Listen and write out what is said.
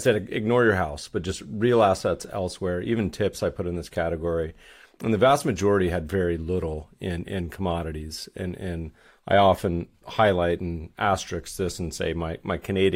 said ignore your house, but just real assets elsewhere. Even tips I put in this category, and the vast majority had very little in in commodities. And and I often highlight and asterisk this and say my my Canadian